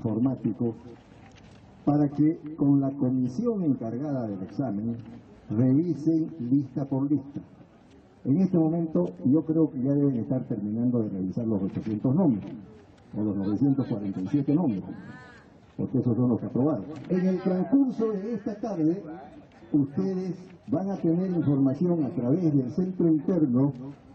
informático para que con la comisión encargada del examen revisen lista por lista. En este momento yo creo que ya deben estar terminando de revisar los 800 nombres o los 947 nombres, porque esos son los que aprobaron. En el transcurso de esta tarde, ustedes van a tener información a través del centro interno